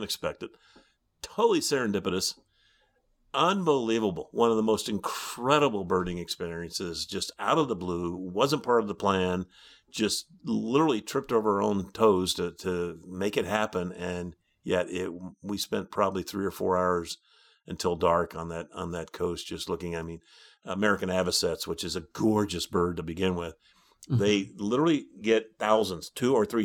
unexpected, totally serendipitous unbelievable. One of the most incredible birding experiences, just out of the blue, wasn't part of the plan, just literally tripped over our own toes to, to make it happen. And yet it, we spent probably three or four hours until dark on that, on that coast, just looking, I mean, American avocets, which is a gorgeous bird to begin with. Mm-hmm. They literally get thousands, two or three